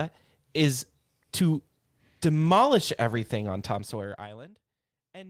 is to demolish everything on Tom Sawyer Island and